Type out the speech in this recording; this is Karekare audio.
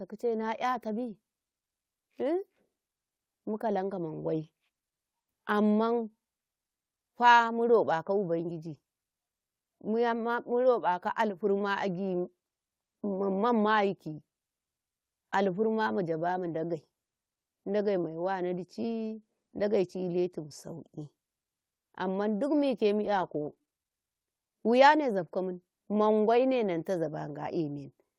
ta kice na“yatabi mukalanka mangwai ammanfa murobakau ubangiji. me emfa murobaka alfarm agyi Nmam ma'aiki, alfarma majaba ma Ndagei, Ndagei maiwa nadici Ndage ciretim sauki amma duk mike mu'yaku wuyane zabka min mangwai ne Nnanta zaba Ngaemein